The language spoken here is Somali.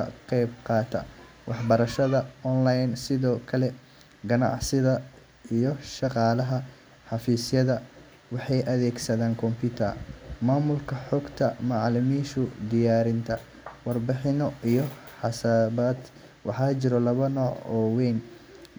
qayb qaataan waxbarashada online. Sidoo kale, ganacsatada iyo shaqaalaha xafiisyada waxay u adeegsadaan computer maamulka xogta macaamiisha, diyaarinta warbixino, iyo xisaabaadka. Waxaa jira laba nooc oo waaweyn: